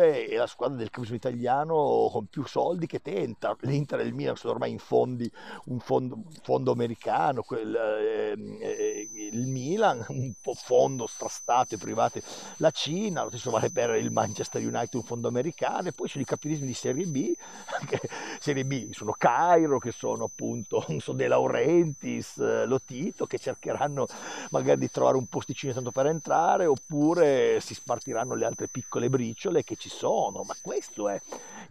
è la squadra del capitalismo italiano con più soldi che tenta, l'Inter e il Milan sono ormai in fondi, un fondo, fondo americano, quel, ehm, eh, il Milan, un po' fondo e private la Cina, lo stesso vale per il Manchester United, un fondo americano, e poi ci sono i capitalismi di Serie B, che, Serie B sono Cairo, che sono appunto so, De Laurentiis, eh, Lotito, che cercheranno magari di trovare un posticino tanto per entrare, oppure si spartiranno le altre piccole briciole che ci sono, ma questo è